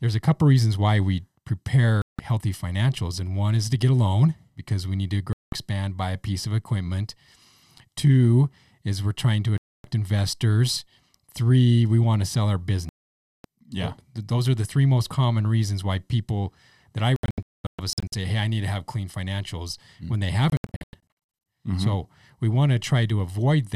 there's a couple reasons why we prepare healthy financials, and one is to get a loan because we need to grow, expand, buy a piece of equipment. Two is we're trying to attract investors. Three, we want to sell our business. Yeah, so those are the three most common reasons why people that I run into that all of a sudden say, "Hey, I need to have clean financials," mm-hmm. when they haven't been. Mm-hmm. So we want to try to avoid